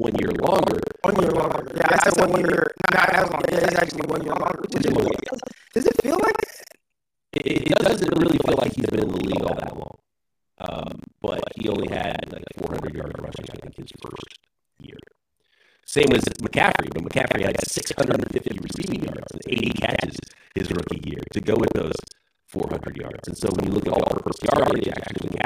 one year longer. One year longer. Yeah, I said one year, not as long. Yeah, it's actually one year longer, which is, longer, yeah. does, does it feel like that? it, it, doesn't really feel like he's been in the league all that long. Um, but he only had like 400 yards rushing, I think, his first year. Same as McCaffrey, but McCaffrey had 650 receiving yards and 80 catches his rookie year to go with those 400 yards. And so when you look at all purpose yardage, actually